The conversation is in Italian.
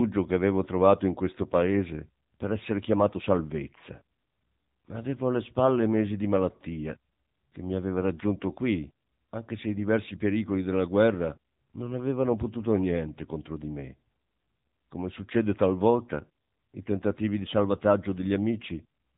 che avevo trovato in questo paese per essere chiamato salvezza. Ma avevo alle spalle mesi di malattia che mi aveva raggiunto qui, anche se i diversi pericoli della guerra non avevano potuto niente contro di me. Come succede talvolta, i tentativi di salvataggio degli amici